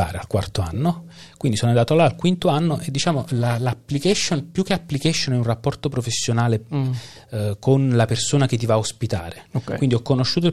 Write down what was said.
al quarto anno, quindi sono andato là al quinto anno e diciamo la, l'application, più che application è un rapporto professionale mm. eh, con la persona che ti va a ospitare, okay. quindi ho conosciuto il